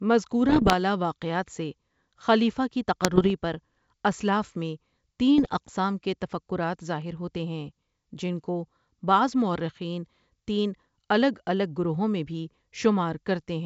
مذکورہ بالا واقعات سے خلیفہ کی تقرری پر اسلاف میں تین اقسام کے تفکرات ظاہر ہوتے ہیں جن کو بعض مورخین تین الگ الگ گروہوں میں بھی شمار کرتے